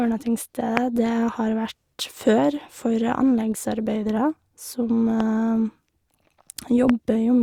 Overnattingsstedet, det har vært, før, for anleggsarbeidere som jobber i